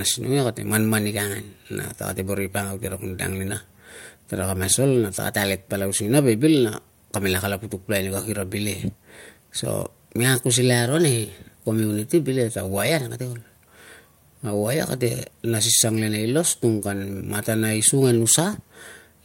asinong ia kate kun manmanik angan na tarate boro i pangau ti kara dang nina, taraka mas ol na ta kate alert pulukai singina vai bil na kamela kala putuk pulikai ni kakira bileke. So mi ang akusilai aro nei community bileke ta waia nang kate ol na waia kate nas ni sang le nei los tung kan matana i sung e nusa,